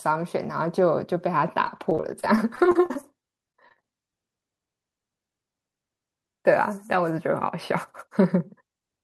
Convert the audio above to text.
assumption，然后就就被他打破了这样。对啊，但我是觉得很好笑。